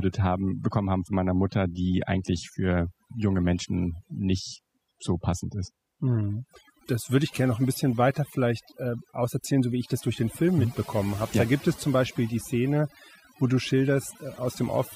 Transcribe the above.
haben, bekommen haben von meiner Mutter, die eigentlich für junge Menschen nicht so passend ist. Mhm. Das würde ich gerne noch ein bisschen weiter vielleicht äh, auserzählen, so wie ich das durch den Film mhm. mitbekommen habe. Ja. Da gibt es zum Beispiel die Szene, wo du schilderst äh, aus dem Off,